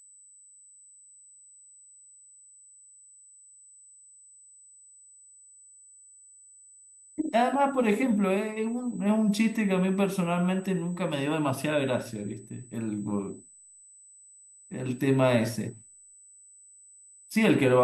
además, por ejemplo, es es un, es un chiste que a mí personalmente nunca me dio demasiada gracia, ¿viste? El, el tema ese. Sí, el que, lo